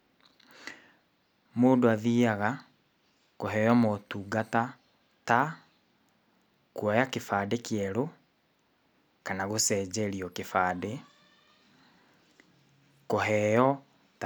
mũndũ athiaga kũheo motungata ta, kuoya kĩbandĩ kĩeru, kana gũcenjerio kĩbandĩ, kũheo